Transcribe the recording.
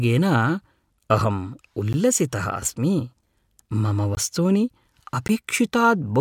अहं उल्लसितः अस्मि। मम वस्तूनि अपेक्षितात्